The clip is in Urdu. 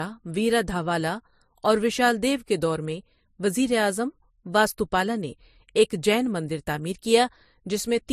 ویرادھاوالا اور وشالدیو کے دور میں وزیر اعظم، واستوپالا نے ایک جین مندر تعمیر کیا جس میں